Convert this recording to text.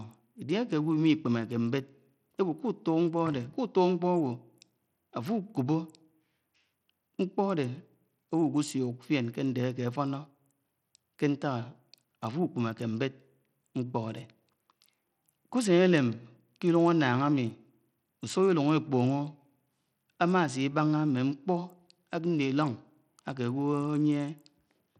edieké agẃo mmikpemeke mbed, ewo kútúk ṉkṕọ áde, kútúk ṉkṕọ ágw̄o, áfo̱ ukobo, nkpo̱ áde áwọ kú súk fién ke nde ake afono, ke ntak?afo ukpeme ke mbed ṉkpọ áde. Kúsén élem ke llung annag, ami, usúk uúng ēk̄púho̱ nm̱a ásibáhá mm̱ē nkpo nlilon mme agwo eyie